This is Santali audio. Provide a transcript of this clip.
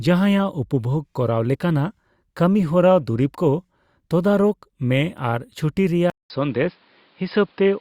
ᱡᱟᱦᱟᱸᱭᱟᱜ ᱩᱯᱚᱵᱷᱳᱜ ᱠᱚᱨᱟᱣ ᱞᱮᱠᱟᱱᱟᱜ ᱠᱟᱹᱢᱤᱦᱚᱨᱟ ᱫᱩᱨᱤᱵ ᱠᱚ ᱛᱚᱫᱟᱨᱚᱠ ᱢᱮ ᱟᱨ ᱪᱷᱩᱴᱤ ᱨᱮᱭᱟᱜ ᱥᱟᱸᱫᱮᱥ ᱦᱤᱥᱟᱹᱵᱛᱮ